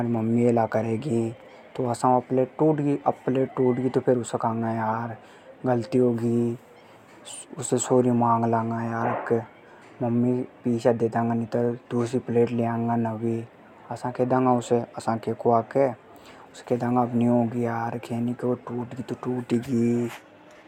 तो उसे केंगा यार गलती होगी। दूसरी ले आंगा। अब टूट गी तो टूट गी।